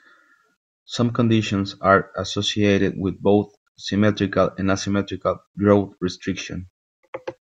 Some conditions are associated with both symmetrical and asymmetrical growth restriction.